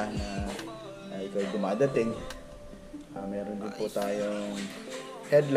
na uh, ikaw dumadating Uh, meron din po tayong headlight.